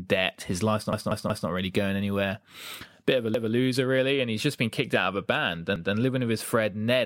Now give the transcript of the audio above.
debt. His life's not really going anywhere. Bit of a loser, really, and he's just been kicked out of a band and living with his friend Ned